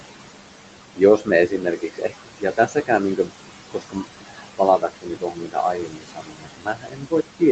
jos me esimerkiksi, ehkä, ja tässäkään, niin kuin, koska palatakseni tuohon, mitä aiemmin sanoin, että mä en voi tietää